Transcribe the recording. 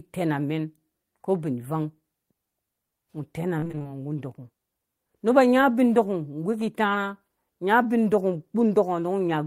itɛn amɛn ko bɛn vang ngɔ tɛn amɛnngo gũ ndɔkungu neba nya ubin dokungu gi ki tãrhã nya ubin dɔkungu kpu dɔkungu ngɔ nyagɛ